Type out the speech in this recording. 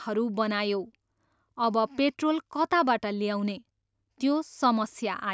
बनायौ, अब पेट्रोल कताबाट ल्याउने, त्यो समस्या